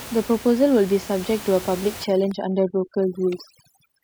the proposal will be subject to a public challenge under local rules